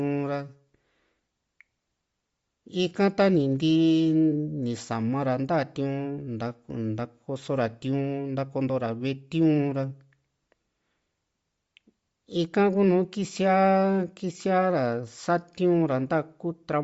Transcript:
ra ika ta ni ntii ni saama ra ntaa tiu´n nta ntaakoso ra tiu´n ntakontora ve´e tiu´n ra ika ku´nu kisiaa kisia´ra satiu´n ra nta